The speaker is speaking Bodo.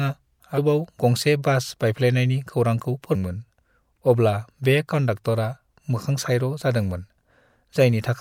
आरोबाव गंसे बास बायफ्लेनायनि खौरांखौ फोरमायदोंमोन, अब्ला बे कन्डाक्टरा मोखां सायर' जादोंमोन, जायनि